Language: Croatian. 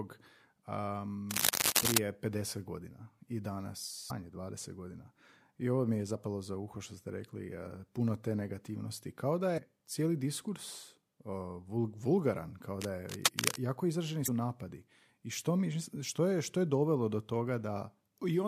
um, prije 50 godina i danas manje 20 godina i ovo mi je zapalo za uho što ste rekli e, puno te negativnosti kao da je cijeli diskurs vulgaran kao da je jako izraženi su napadi i što, što, je, što je dovelo do toga da i